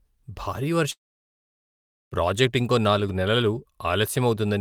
భారీ వర్షాల ప్రాజెక్ట్ ఇంకో నాలుగు నెలలు ఆలస్యమౌతుందని